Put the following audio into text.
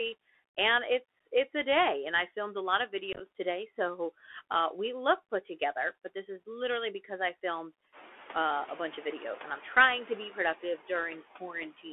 and it's it's a day and i filmed a lot of videos today so uh, we look put together but this is literally because i filmed uh, a bunch of videos and i'm trying to be productive during quarantine